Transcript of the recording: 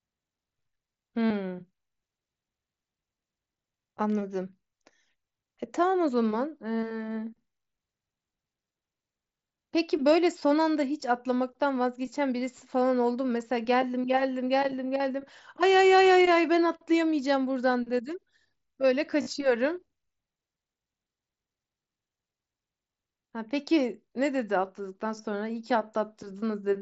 Hmm, anladım. E tamam o zaman. Peki böyle son anda hiç atlamaktan vazgeçen birisi falan oldu mu? Mesela geldim geldim geldim geldim. Ay ay ay ay ay ben atlayamayacağım buradan dedim. Böyle kaçıyorum. Ha, peki ne dedi atladıktan sonra? İyi ki atlattırdınız dedi